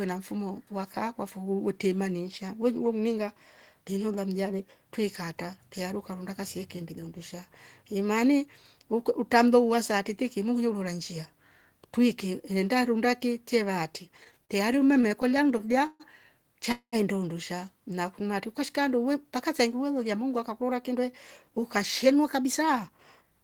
mfumo wakaapa ufuhu utemainisha weu weumninga ili lomjiale tuikata teari ukarunda kasieke ndege undusha. imani uku utamloa satiti kimuvurojo nola njia tuki enda runda kiete tevate teari umemekolia nduvja chai ndoundusha na kunati kushka ndo uwe mpaka tai mololia mungu akakora kindoi ukashenua kabisa